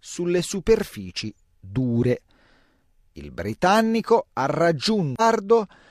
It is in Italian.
sulle superfici dure. Il britannico ha raggiunto traguardo